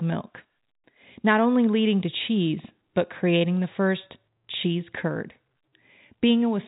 milk. Not only leading to cheese, but creating the first cheese curd. Being a